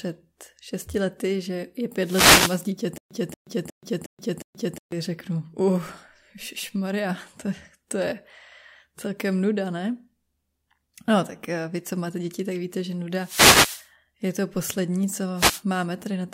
před šesti lety, že je pět let doma s dítětem, řeknu, uh, Maria, to, to je celkem nuda, ne? No, tak eh, vy, co máte děti, tak víte, že nuda je to poslední, co máme tady na